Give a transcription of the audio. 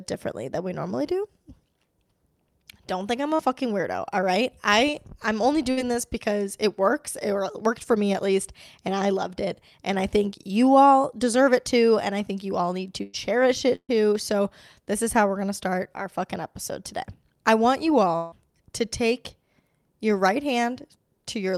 differently than we normally do. Don't think I'm a fucking weirdo, all right? I I'm only doing this because it works. It worked for me at least, and I loved it. And I think you all deserve it too, and I think you all need to cherish it too. So, this is how we're going to start our fucking episode today. I want you all to take your right hand to your